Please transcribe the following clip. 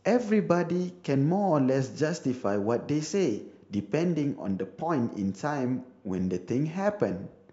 everybody can more or less justify what they say depending on the point in time when the thing happened